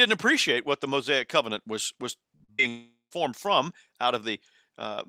didn't appreciate what the Mosaic covenant was was being from out of the uh,